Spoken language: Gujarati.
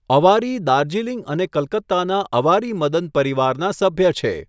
અવારી દાર્જિલિંગ અને કલકત્તાના અવારી મદન પરિવારના સભ્ય છે.